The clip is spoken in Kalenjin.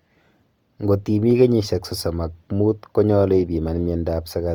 ngotimii kenyishek sosom ak moot konyalu ipiman miando ap sugaruk